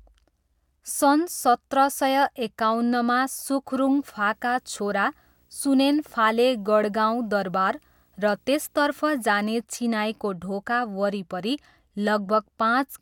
सन् सत्र सय एकाउन्नमा सुखरुङफाका छोरा सुनेनफाले गढगाउँ दरबार र त्यसतर्फ जाने चिनाईको ढोका वरिपरि लगभग पाँच